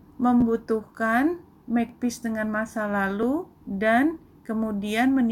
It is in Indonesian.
membutuhkan make peace dengan masa lalu, dan kemudian